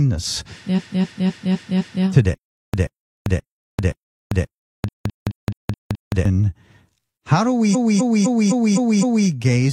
kindness yeah. today. question how do we gaze